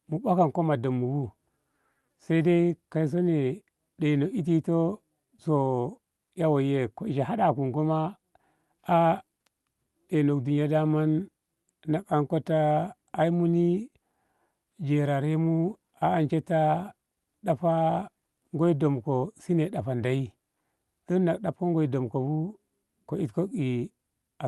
ɗokanko ma dommu bu sai dai kaiso ne ɗeino itito ko ya waiye ko ishe haɗakuk ngoi ma a a ɗeinok duniya daman na anko ta ai muni jerare mu a anshe da ɗafa ngoi domko shine dafa ndeyi ngoi na ɗafko ngoi domko bu ko itko